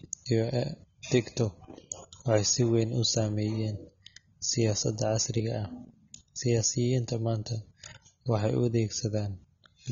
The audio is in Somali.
iyo TikTok waxay si weyn u saameeyeen siyaasadda casriga ah. Siyaasiyiinta maanta waxay u adeegsadaan